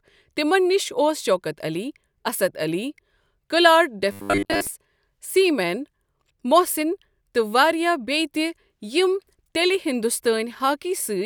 تِمن نِش اوس شوکت علی، اسد علی، کلاڈ ڈیفولٹس، سیمین، محسن تہٕ واریاہ ببیہِ تہِ یِم تیلہِ ہندوستٲنۍ ہاکی